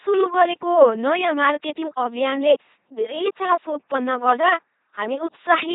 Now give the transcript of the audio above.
सुरु गरेको नयाँ मार्केटिङ अभियानले धेरै चासो उत्पन्न गर्दा हामी उत्साहित